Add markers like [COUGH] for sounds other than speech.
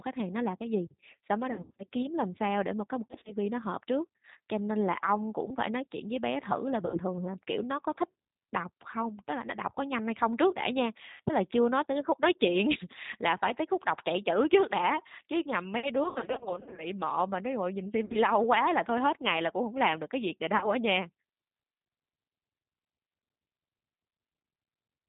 khách hàng nó là cái gì sau đó đầu mình sẽ kiếm làm sao để mà có một cái CV nó hợp trước cho nên là ông cũng phải nói chuyện với bé thử là bình thường là kiểu nó có thích đọc không tức là nó đọc có nhanh hay không trước đã nha tức là chưa nói tới cái khúc nói chuyện [LAUGHS] là phải tới khúc đọc chạy chữ trước đã chứ nhầm mấy đứa mà nó ngồi nó rị mọ mà nó ngồi nhìn tivi lâu quá là thôi hết ngày là cũng không làm được cái việc này đâu á nha